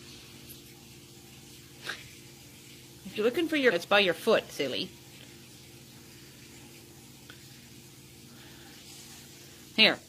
If you're looking for your it's by your foot, silly. Here.